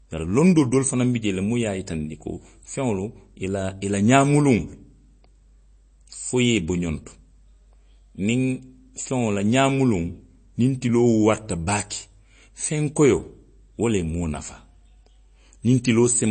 Bari lodoo doolu fanaŋ bi jee le muŋ ye a loŋ ne ko feŋolu, i la, i la ňaa muluŋo, fo i ye i bo ňoŋ to. Niŋ fewo la ňaa muluŋo, niŋ tiloo warata baake. feŋ koyoo, wo le ye moo nafaa. Niŋ tiloo senboo